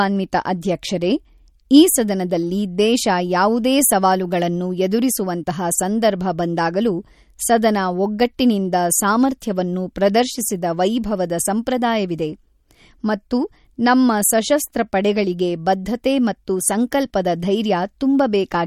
ಅಧ್ಯಕ್ಷರೇ, ಈ ಸದನದಲ್ಲಿ ದೇಶ ಯಾವುದೇ ಸವಾಲುಗಳನ್ನು ಎದುರಿಸುವಂತಹ ಸಂದರ್ಭ ಬಂದಾಗಲೂ ಸದನ ಒಗ್ಗಟ್ಟಿನಿಂದ ಸಾಮರ್ಥ್ಯವನ್ನು ಪ್ರದರ್ಶಿಸಿದ ವೈಭವದ ಸಂಪ್ರದಾಯವಿದೆ ಮತ್ತು ನಮ್ಮ ಸಶಸ್ತ್ರ ಪಡೆಗಳಿಗೆ ಬದ್ಧತೆ ಮತ್ತು ಸಂಕಲ್ಪದ ಧೈರ್ಯ ತುಂಬಬೇಕಾಗಿದೆ.